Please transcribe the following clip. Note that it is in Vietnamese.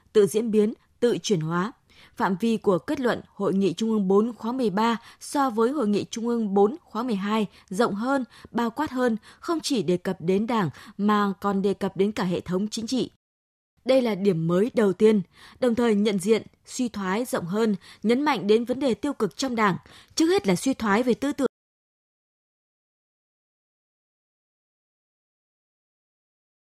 tự diễn biến, tự chuyển hóa, phạm vi của kết luận Hội nghị Trung ương 4 khóa 13 so với Hội nghị Trung ương 4 khóa 12 rộng hơn, bao quát hơn, không chỉ đề cập đến Đảng mà còn đề cập đến cả hệ thống chính trị. Đây là điểm mới đầu tiên, đồng thời nhận diện suy thoái rộng hơn, nhấn mạnh đến vấn đề tiêu cực trong Đảng, trước hết là suy thoái về tư tưởng ra